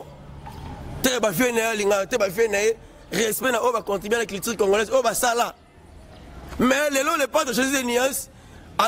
oyo eh, bavie na ye alingaka te bavie na ye respect na oyo oh, bacontribue na culture congolaise oyo oh, basala mais lelo le patre jésus de nuance